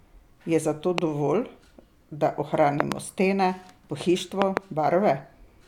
Je za to dovolj, da ohranimo stene, pohištvo, barve?